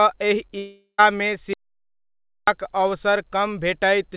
तऽ एहि इलाकामे देखबाक अवसर कम भेटैत